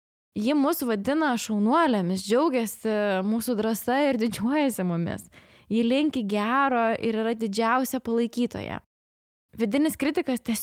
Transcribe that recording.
Ji mus vadina šaunuolėmis, džiaugiasi mūsų drąsa ir didžiuojasi mumis. Ji linki gero ir yra didžiausia palaikytoja. Vidinis kritikas